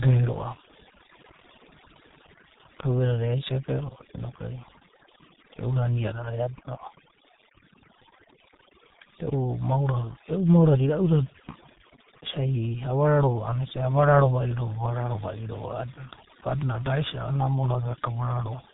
gae roa’va. e’u ura na iada a’adina amaka. e’u maorada irau ava raro va a’adada isai ava raro vaira vararo vairoa’adina. nana daisa’aku na maora gavaka ava